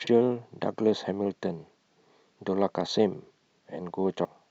Nigel Douglas Hamilton Dollah Kassim and Goh Chok